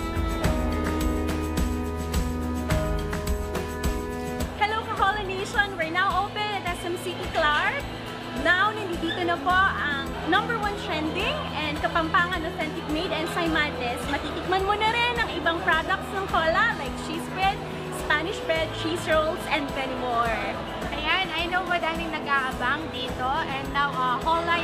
Hello, Nation! We're now open at SM City Clark. Now, nandito na po number one trending and Kapampangan Authentic Made and Saimates. Matitikman mo na rin ang ibang products ng Cola like cheese bread, Spanish bread, cheese rolls, and many more. Ayan, I know madaming nag-aabang dito and now uh, Cola